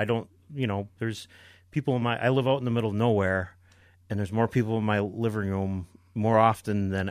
I don't you know there's people in my I live out in the middle of nowhere, and there's more people in my living room more often than